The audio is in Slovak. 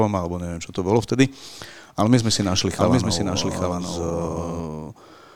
alebo neviem, čo to bolo vtedy, ale my sme si našli chalanov eh, z eh,